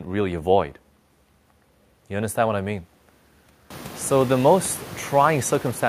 really avoid. You understand what I mean? So, the most trying circumstance